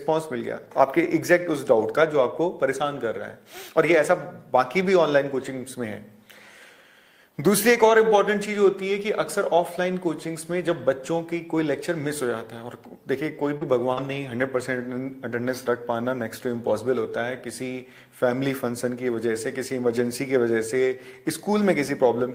response मिल गया आपके exact उस डाउट का जो आपको परेशान कर रहा है और ये ऐसा बाकी भी ऑनलाइन कोचिंग्स में है दूसरी एक और इम्पॉर्टेंट चीज़ होती है कि अक्सर ऑफलाइन कोचिंग्स में जब बच्चों की कोई लेक्चर मिस हो जाता है और देखिए कोई भी भगवान नहीं हंड्रेड परसेंट अटेंडेंस रख पाना नेक्स्ट टू इम्पॉसिबल होता है किसी फैमिली फंक्शन की वजह से किसी इमरजेंसी की वजह से स्कूल में किसी प्रॉब्लम